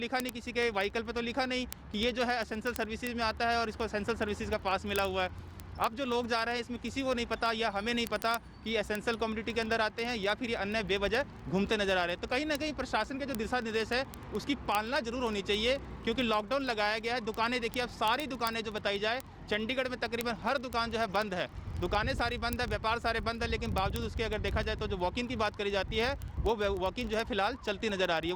लिखा नहीं किसी के व्हीकल पे तो लिखा नहीं कि ये जो है असेंशियल सर्विसेज में आता है और इसको असेंशियल सर्विसेज का पास मिला हुआ है अब जो लोग जा रहे हैं इसमें किसी को नहीं पता या हमें नहीं पता कि एसेंशियल कम्युनिटी के अंदर आते हैं या फिर ये अन्य बेवजह घूमते नजर आ रहे हैं तो कहीं ना कहीं प्रशासन के जो दिशा निर्देश है उसकी पालना जरूर होनी चाहिए क्योंकि लॉकडाउन लगाया गया है दुकानें देखिए अब सारी दुकानें जो बताई जाए चंडीगढ़ में तकरीबन हर दुकान जो है बंद है दुकानें सारी बंद है व्यापार सारे बंद है लेकिन बावजूद उसके अगर देखा जाए तो जो वॉकिंग की बात करी जाती है वो वॉकिंग जो है फिलहाल चलती नज़र आ रही है